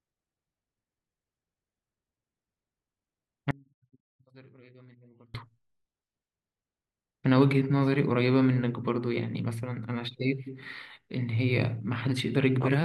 أنا وجهة نظري قريبة منك برضو يعني مثلا أنا شايف إن هي محدش يقدر يجبرها